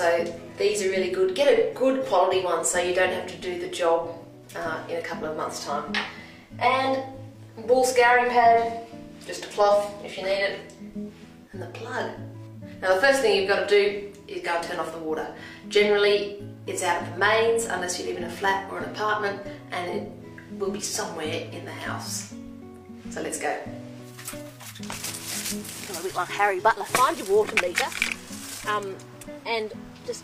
so these are really good. Get a good quality one so you don't have to do the job uh, in a couple of months time. And wool scouring pad, just a cloth if you need it, and the plug. Now the first thing you've got to do is go and turn off the water. Generally it's out of the mains unless you live in a flat or an apartment and it will be somewhere in the house. So let's go. i a bit like Harry Butler, find your water meter um, and just